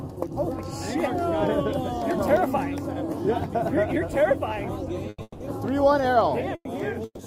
game. Holy shit. you're terrifying. Yeah. You're, you're terrifying. 3-1 Errol. Damn, dude.